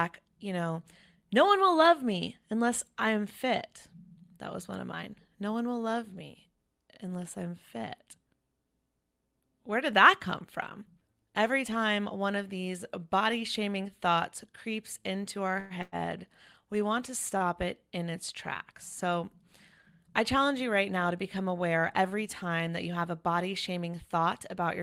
you know, no one will love me unless I am fit. That was one of mine. No one will love me unless I'm fit. Where did that come from? Every time one of these body shaming thoughts creeps into our head, we want to stop it in its tracks. So I challenge you right now to become aware every time that you have a body shaming thought about